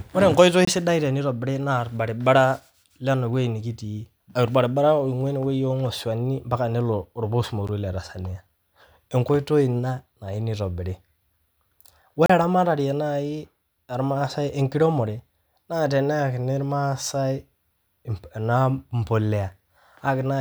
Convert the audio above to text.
Ore enkoitoi sidai teneitobiri naa irbaribara le ene weji nikitii, irbaribara oing'uaa eneweji oo ng'osuani mpaka nelo olbosmoru le Tanzania, enkoitoi ina nayeu neitobirri. Ore eramatare naii olmaaasai enkiremore naa teneyakini ilmaasai naa impolea, aaki naa